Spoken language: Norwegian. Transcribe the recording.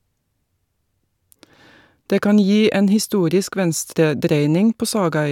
Det kan gi en historisk venstredreining på sagaøya.